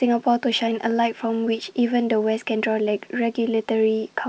Singapore to shine A light from which even the west can draw leg regulatory